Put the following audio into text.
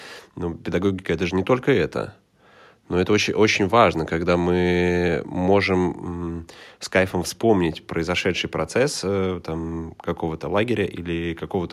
Но ну, педагогика — это же не только это. Но это очень, очень важно, когда мы можем с кайфом вспомнить произошедший процесс э, там, какого-то лагеря или какого-то